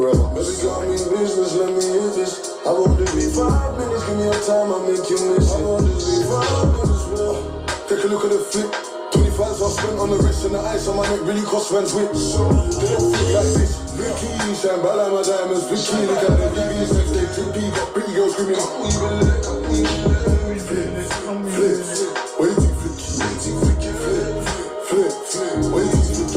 forever. Baby, got me business, let me hit this. I won't this be five minutes, give me your time, I'll make you miss it. I won't this be five minutes, uh, Take a look at the flip. 25s are spent on the wrist and the ice on my neck really cost friends with. So, they don't feel like this. Vicky, shine my diamonds. Vicky, look at the BBs, next day, 2B, got pretty girls screaming. Don't even